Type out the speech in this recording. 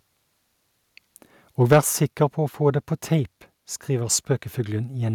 Og vær sikker på å få det på tape, skriver spøkefuglen i